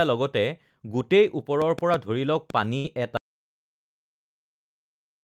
লগতে গোটেই ওপৰৰ পৰা ধৰি লওক পানী এটা